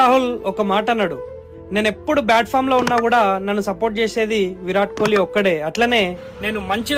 రాహుల్ ఒక మాట అన్నాడు నేను ఎప్పుడు బ్యాట్ ఫామ్లో ఉన్నా కూడా నన్ను సపోర్ట్ చేసేది విరాట్ కోహ్లీ ఒక్కడే అట్లనే నేను మంచిగా